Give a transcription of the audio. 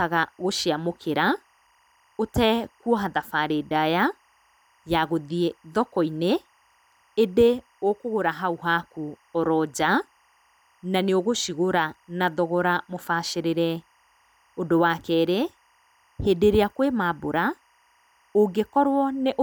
gũciamũkĩra ũtekuoha thabarĩ ndaya ya gũthiĩ thoko-inĩ. ĩndĩ ũkũgũra o hau haku oro nja na nĩũgũcigũra na thogora mũbacĩrĩre. Ũndũ wa kerĩ hĩndĩ ĩrĩa kũrĩ mambura ũngĩkorwo nĩ